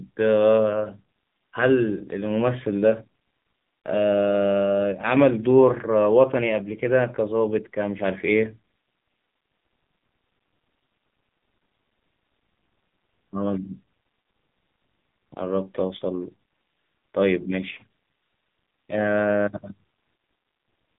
آه، هل الممثل ده آه، عمل دور وطني قبل كده كظابط كمش عارف ايه عمل- قربت اوصل له طيب ماشي آه،